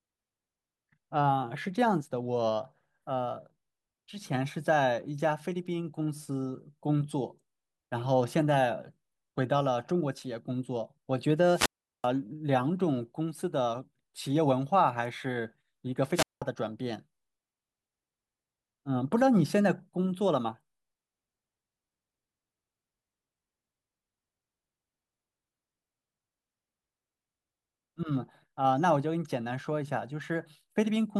啊、是这样子的，我呃之前是在一家菲律宾公司工作，然后现在回到了中国企业工作。我觉得两种公司的企业文化还是一个非的转变。嗯，不知道你现在工作了吗？嗯啊、那我就给你简单说一下，就是菲律宾公